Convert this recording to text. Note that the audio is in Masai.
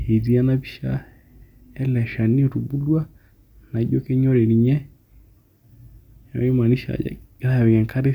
etii enapisha ele shani otubulua, naijo kenyori ninye, neeku kimaanisha kegirai apik enkare